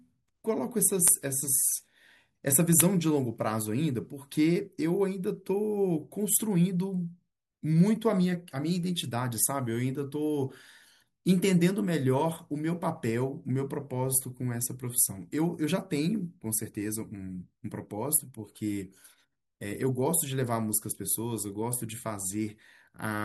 coloco essas, essas, essa visão de longo prazo ainda, porque eu ainda tô construindo muito a minha, a minha identidade, sabe? Eu ainda tô entendendo melhor o meu papel, o meu propósito com essa profissão. Eu, eu já tenho, com certeza, um, um propósito, porque é, eu gosto de levar a música às pessoas, eu gosto de fazer